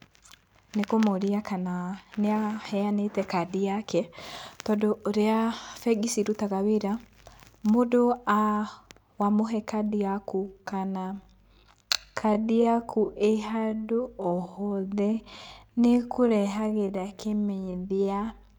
nĩ kũmũria kana nĩ aheanĩte kandi yake, tondũ ũrĩa bengi cirutaga wĩra, mũndũ, wamũhe kandi yaku, kana kandi yaku ĩ handũ o hothe nĩkũrehagĩra kĩmenyithia